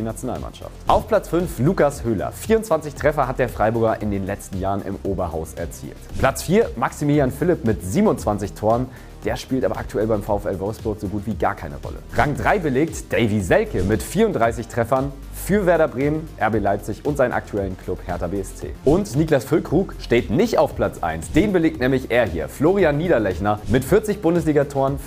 Nationalmannschaft. Auf Platz 5 Lukas Höhler. 24 Treffer hat der Freiburger in den letzten Jahren im Oberhaus erzielt. Platz 4 Maximilian Philipp mit 27 Toren. Der spielt aber aktuell beim VfL Wolfsburg so gut wie gar keine Rolle. Rang 3 belegt Davy Selke mit 34 Treffern für Werder Bremen, RB Leipzig und seinen aktuellen Club Hertha BSC. Und Niklas Füllkrug steht nicht auf Platz 1. Den belegt nämlich er hier, Florian Niederlechner. Mit 40 Bundesligatoren